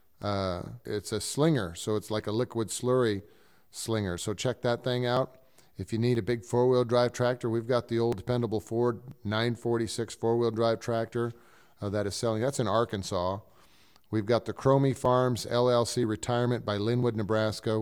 Uh, it's a slinger, so it's like a liquid slurry slinger. So check that thing out. If you need a big four wheel drive tractor, we've got the old dependable Ford 946 four wheel drive tractor uh, that is selling. That's in Arkansas. We've got the Cromie Farms LLC retirement by Linwood, Nebraska.